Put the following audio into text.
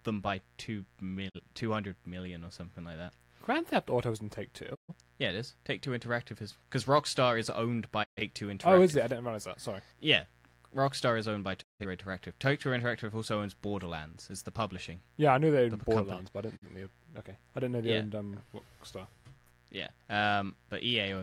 them by two mil- 200 million or something like that. Grand Theft Auto's in Take Two. Yeah, it is. Take Two Interactive is. Because Rockstar is owned by Take Two Interactive. Oh, is it? I didn't realize that. Sorry. Yeah. Rockstar is owned by Take Interactive. Take Two Interactive also owns Borderlands. It's the publishing. Yeah, I knew they owned the Borderlands, company. but I didn't think they. Okay, I didn't know they yeah. owned um, Rockstar. Yeah. Um, but EA